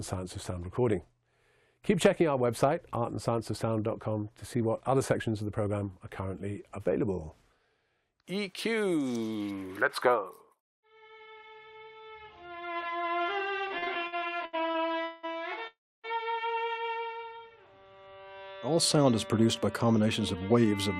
Science of Sound recording. Keep checking our website, artandscienceofsound.com, to see what other sections of the program are currently available. EQ, let's go. All sound is produced by combinations of waves of